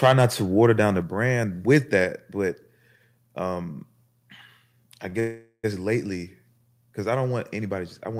try not to water down the brand with that, but um, I guess lately, because I don't want anybody. Just, I